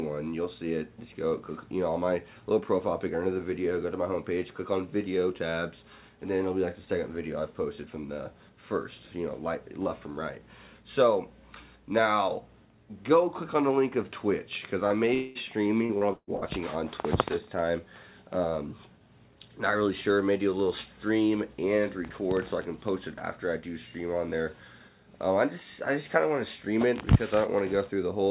one. You'll see it. Just go click, you know, on my little profile pic under the video. Go to my homepage, click on video tabs, and then it'll be like the second video I've posted from the first. You know, left from right. So now go click on the link of Twitch because I may streaming what I'll be watching on Twitch this time. Um, not really sure. May do a little stream and record so I can post it after I do stream on there. Um, I just I just kind of want to stream it because I don't want to go through the whole.